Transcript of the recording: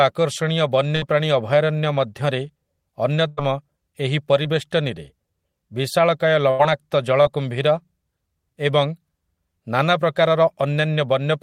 ଆକର୍ଷଣୀୟ ବନ୍ୟପ୍ରାଣୀ ଅଭୟାରଣ୍ୟ ମଧ୍ୟରେ ଅନ୍ୟତମ ଏହି ପରିବେଷ୍ଟନୀରେ ବିଶାଳକାୟ ଲବଣାକ୍ତ ଜଳ କୁମ୍ଭୀର ଏବଂ ନାନାପ୍ରକାରର ଅନ୍ୟାନ୍ୟ ବନ୍ୟପ୍ରାଣୀ